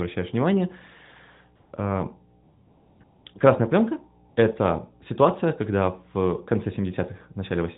обращаешь внимания. Красная пленка — это ситуация, когда в конце 70-х, начале